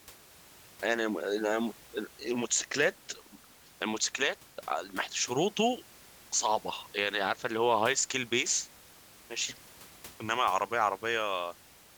يعني الم- الم- الموتوسيكلات الموتوسيكلات آه، محت- شروطه صعبة يعني عارفة اللي هو هاي سكيل بيس ماشي انما عربية عربية